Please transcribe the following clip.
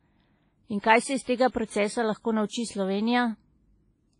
In kaj se iz tega procesa lahko nauči Slovenija?